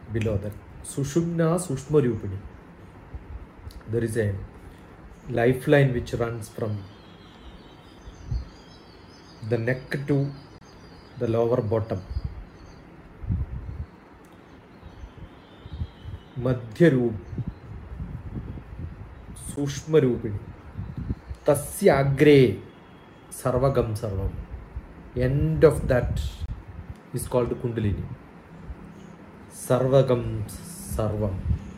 Below that सुषुम्ना सूक्ष्म रूपिणी there lifeline which runs from the neck to the lower bottom. मध्य रूप सूक्ष्म रूपिणी तस्य अग्रे सर्वगम सर्वम end of that is called Kundalini सर्वगम सर्वम